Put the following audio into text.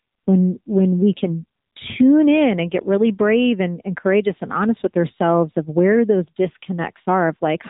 when when we can tune in and get really brave and, and courageous and honest with ourselves of where those disconnects are of like